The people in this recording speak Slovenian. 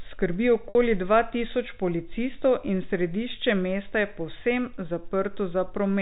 skrbi okoli dva tisoč policistov in središče mesta je povsem zaprto za promet.